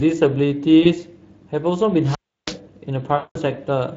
disabilities have also been in the private sector